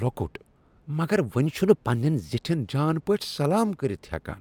لۄکُٹ مگر ؤنہِ چُھنہٕ پنٛنین زِٹھین جان پٲٹھۍ سلام کٔرتھ ہیكان۔